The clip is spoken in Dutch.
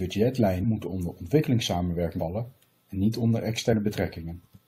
budgetlijnen moeten onder ontwikkelingssamenwerking vallen en niet onder externe betrekkingen.